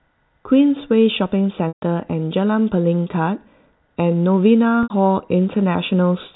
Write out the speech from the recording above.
Queensway Shopping Centre and Jalan Pelikat and Novena Hall International